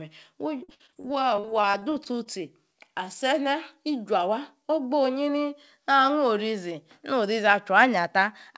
Waa dotsu-tsi asene ijuawa ogbonyi ni waa angung orizi kno orizi achuanya ta